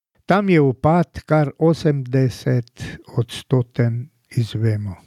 Tam je upad kar osemdesetodstoten, izvemo.